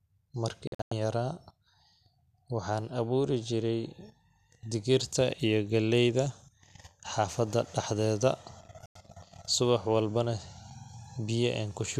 marki an yaraa ,waxaan awuuri jiray digirta iyo galleyda xaafada dhaxdeeda ,subax walbo neh biya ayaan ku